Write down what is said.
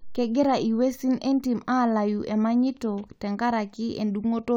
kengira inwesin entim alayu emanyito tenkaraki endungoto